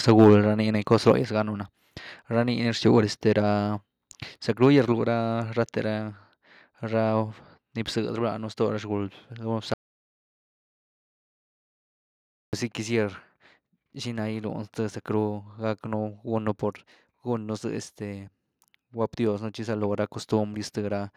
rzaguul, nii ni cos róh’gyas ganu na, ranii ni rxiw este rá, zack ruu’gyas rlu ra-rahte rá, rani bzëdy raba la zto ra xgulnu, bzannú pues xi quisier xinaa gyluny zth zack ru gack nú gun un por guunu zhë este, gyguap dios nú tchi zaloo ra costumbr gy sth, ra